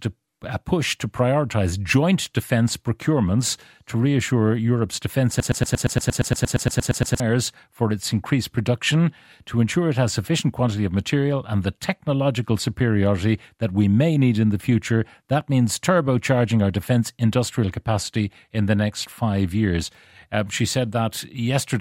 to a push to prioritize joint defense procurements to reassure Europe's defense buyers for its increased production, to ensure it has sufficient quantity of material and the technological superiority that we may need in the future. That means turbocharging our defense industrial capacity in the next five years. Um, she said that yesterday.